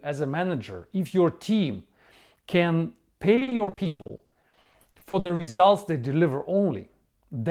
as a manager, if your team can pay your people for the results they deliver only, then